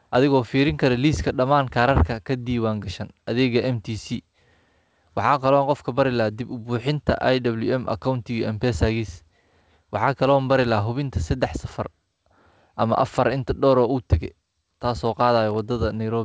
baabuurta loogu